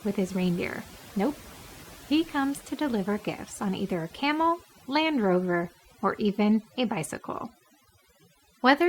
with his reindeer. Nope. He comes to deliver gifts on either a camel, Land Rover, or even a bicycle. Whether